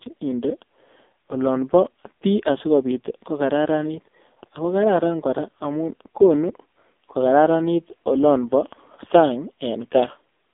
inde olobo bii asikopit kokataranit ago kararan kora amun konu kokararanit olabo sang eng kaa.